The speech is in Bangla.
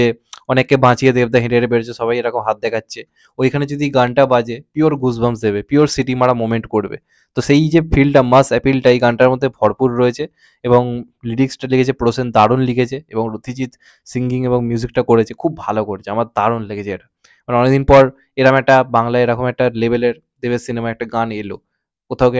যে অনেককে বাঁচিয়ে দেবদা হেঁটে হেঁটে বেরোচ্ছে সবাই এরকম হাত দেখাচ্ছে ওইখানে যদি গানটা বাজে পিওর গুজবামস দেবে পিওর সিটি মারা মোমেন্ট করবে তো সেই যে ফিলটা মাস অ্যাপিলটা এই গানটার মধ্যে ভরপুর রয়েছে এবং লিরিক্সটা লিখেছে প্রসেন দারুণ লিখেছে এবং রথিজিৎ সিঙ্গিং এবং মিউজিকটা করেছে খুব ভালো করেছে আমার দারুণ লেগেছে এটা কারণ মানে অনেকদিন পর এরকম একটা বাংলায় এরকম একটা লেভেলের দেবের সিনেমা একটা গান এলো কোথাও